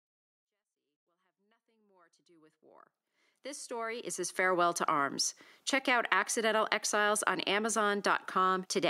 Jesse will have nothing more to do with war. This story is his farewell to arms. Check out Accidental Exiles on Amazon.com today.